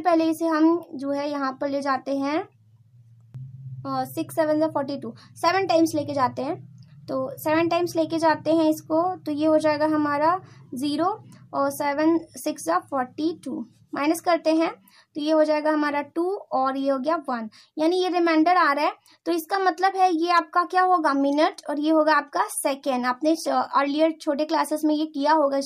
पहले इसे हम जो है यहाँ पर ले जाते हैं सिक्स सेवन ज़ा फोर्टी टू सेवन टाइम्स लेके जाते हैं तो सेवन टाइम्स लेके जाते हैं इसको तो ये हो जाएगा हमारा ज़ीरो और सेवन सिक्स या फोर्टी टू माइनस करते हैं तो ये हो जाएगा हमारा टू और ये हो गया वन यानी ये रिमाइंडर आ रहा है तो इसका मतलब है ये आपका क्या होगा मिनट और ये होगा आपका सेकेंड आपने अर्लियर छोटे क्लासेस में ये किया होगा इस